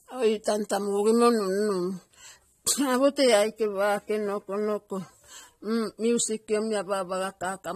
tamtagumommo nun nun apo tee aikee paake noko noko music omi amapaga kakomo